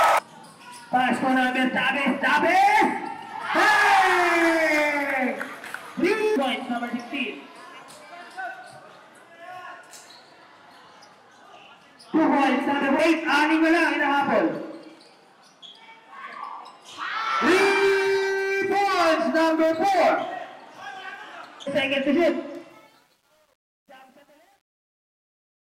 Two points. Number eight, aning na lang, inahabol. Three points, number four. Second to shoot. Jump sa talit. Two points,